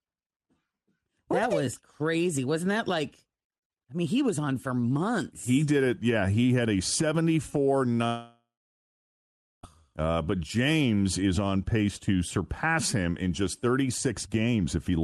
that was crazy. Wasn't that like I mean, he was on for months. He did it. Yeah, he had a 74 night but James is on pace to surpass him in just 36 games if he